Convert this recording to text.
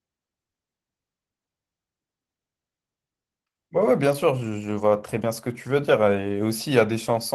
Ouais, ouais, bien sûr, je, je vois très bien ce que tu veux dire. Et aussi, il y a des chansons,